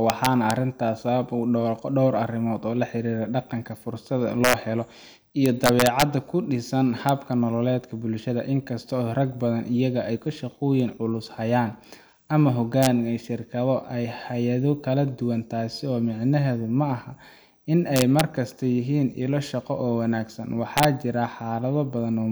waxaana arrintaas sabab u ah dhowr qodob oo la xiriira dhaqanka, fursadaha loo helo, iyo dabeecadaha ku dhisan hab-nololeedka bulshada. Inkastoo rag badan la arko iyaga oo shaqooyin culus haya ama hoggaan ka ah shirkado iyo hay’ado kala duwan, taasi micnaheedu ma aha in ay mar kasta yihiin ilo shaqo oo wanaagsan. Waxaa jira xaalado badan oo